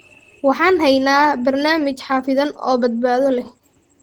Waxaan haynaa barnaamij xafidan oo badbaado leh.